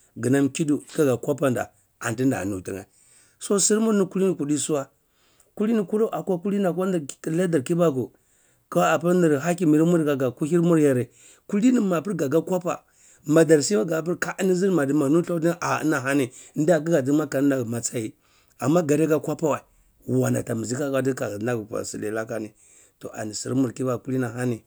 gnam khidi gaka kwapan da ani nda nutiyeh so sirmur ni kulini kurti suwa kulimi kumu akwa kibaku akwa kulini kibaku ko apir nir hakimir mur aka kubirmurgereh kulini mapir jaka kwapa magisi aga khir ka eni zir madi yareh nda kir ah eni ahani ada khga tiyeh ma kadinagi masayi amma kadi aka kwapa wa wanata mizi ka nagi silai ko silata nit oh ani sirmur kabaku kidiniahani